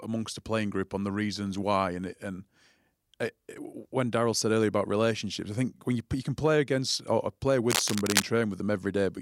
amongst the playing group on the reasons why, and it, and uh, when Daryl said earlier about relationships, I think when you you can play against or play with somebody and train with them every day, but